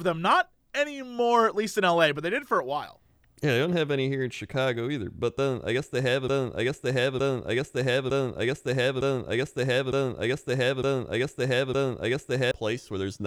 them, not anymore, at least in LA, but they did for a while. Yeah, they don't have any here in Chicago either. But then I guess they have them place where there's